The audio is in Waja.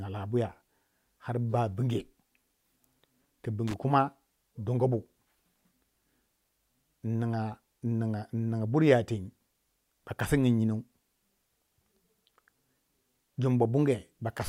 labuya har ba binge ki bing kuma dung gu bu inninga burya teng ba kangin nyinou dumba bunge bakasi